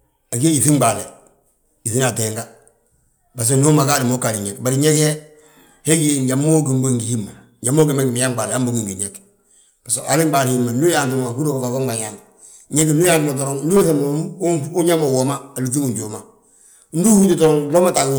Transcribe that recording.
agí ge yíŧin ɓaale hina ateenga. Basgo ndu umma gaadi mo, uu ggaade, bari ñég he, he gí njali ma ugíni ngi hi ma. Nnjali ma ugíni ngi biñaŋ ɓaali ma hamma ugí ngi ñég. Baso halin ɓaali hiindi ma ndu yaanti mo ma fafanɓaŋ yaani, ñég ndu uyaanti ma doroŋ ndu ubiiŧa ma unñaa ma uwo ma, alúŧi ngi njuuma. Ndu uhúti doroŋ glo maa ga